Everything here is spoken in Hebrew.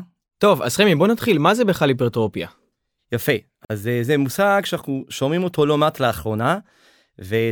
טוב, אז חמי, בוא נתחיל, מה זה בכלל היפרטרופיה? יפה, אז אה, זה מושג שאנחנו שומעים אותו לא מעט לאחרונה, וצריך